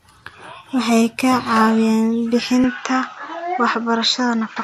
Waxay ka caawiyaan bixinta waxbarashada